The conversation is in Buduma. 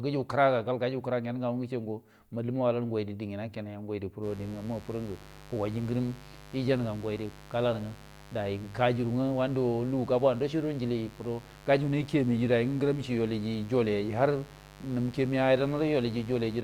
gan kiraga gal gujingi kiraga mal lumma ngo fudugu macini go yo yu fudo adin gedi fodo adimma hugoi yo ngrim ma jaini kalamu lugu kda ndot to gudo yo yummu jai nga ngrim fodo rolin ge re har nun kime mu najiri jolinmu